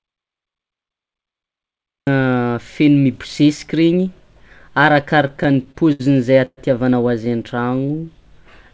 feno mibosesiky regny arakaraka ny paoziny zay itiavanao azy antragno